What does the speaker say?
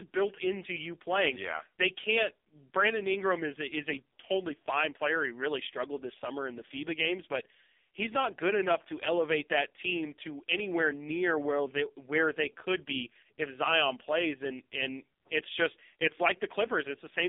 built into you playing yeah they can't brandon ingram is a, is a totally fine player he really struggled this summer in the fiba games but he's not good enough to elevate that team to anywhere near where they where they could be if zion plays and and it's just it's like the clippers it's the same